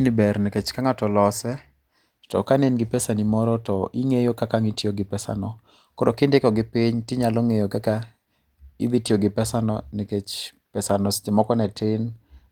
ber nikech ka ng'ato olose to kane in gi pesani moro to ing'eyo kaka inya tiyo gi pesano. Koro kindikogi piny to inyalo ng'eyo kaka idhi tiyo gi pesano. Nikech pesano seche moko ne tin,